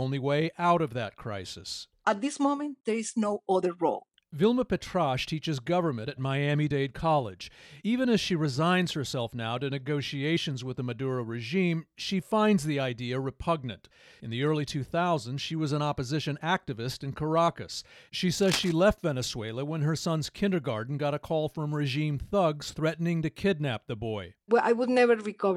only way out of that crisis. At this moment, there is no other road. Vilma Petrash teaches government at Miami Dade College. Even as she resigns herself now to negotiations with the Maduro regime, she finds the idea repugnant. In the early 2000s, she was an opposition activist in Caracas. She says she left Venezuela when her son's kindergarten got a call from regime thugs threatening to kidnap the boy. Well, I would never recover